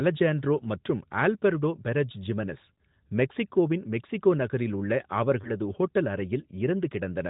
Alejandro மற்றும் Alberto Perez Jimenez மெக்சிகோவின் Mexico நகரில் உள்ள அவர்களது ஹோட்டல் அறையில் இறந்து கிடந்தனர்.